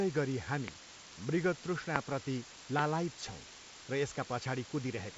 त्यसैगरी हामी मृगतृष्णाप्रति लालायित छौँ र यसका पछाडि कुदिरहेका